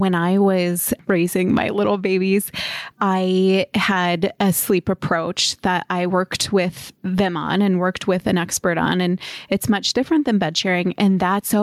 when I was raising my little babies, I had a sleep approach that I worked with them on and worked with an expert on. And it's much different than bed sharing, and that's